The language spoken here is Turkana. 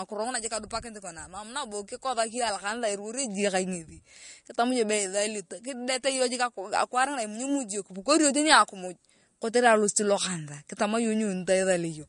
ngakiro nguna jik kadupakinit kona mana nabo kikothak iyong alokanitha eruwar ejie ka ngethi kithal iyong alokanitha akwaar ngina nyimuji iyong kipukori iyong teni akimuj kotere alosit lokanisa kitama iyong nyoni ta ethulia iyong